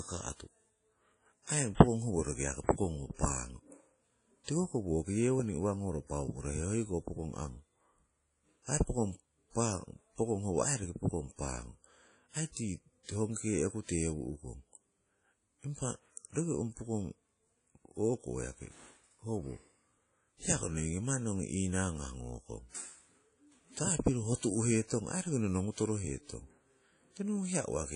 kaka'tu aii ong pokong howo aii roki pokong ngo pango, tiko hoko woki yewoning uwa ngoro paaukorohe hoiko pokong angu. Ho aii pokong howo roki aii pokong paango, aii tii hongkee'ku tewu'kong. Impa roki ong pokong o'ko hiyaki howo, hiyako noingi manni ongi inangahki ngokong, ho aii piro hotu'hetong roki nonongutorohetong. Ong hiya uwaki